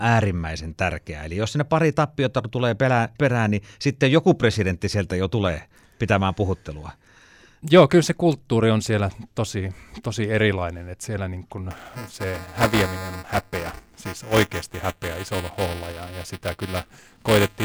äärimmäisen tärkeää. Eli jos sinne pari tappiota tulee perään, niin sitten joku presidentti sieltä jo tulee pitämään puhuttelua. Joo, kyllä se kulttuuri on siellä tosi, tosi erilainen, että siellä niin kun se häviäminen on häpeä, siis oikeasti häpeä isolla hoolla ja, ja sitä kyllä koitettiin